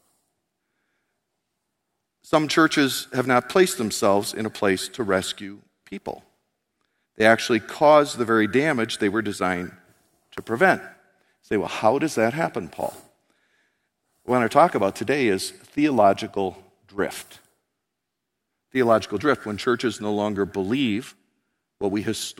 Some churches have not placed themselves in a place to rescue people. They actually caused the very damage they were designed to prevent. say, well, how does that happen, Paul? What I want to talk about today is theological drift. Theological drift, when churches no longer believe what we